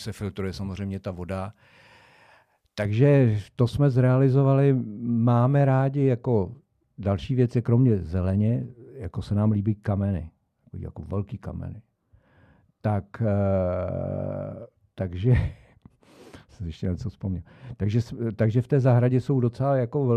se filtruje samozřejmě ta voda. Takže to jsme zrealizovali, máme rádi jako další věci, kromě zeleně, jako se nám líbí kameny, jako, jako velký kameny. Tak, eh, takže jsem ještě něco vzpomněl. Takže, takže v té zahradě jsou docela jako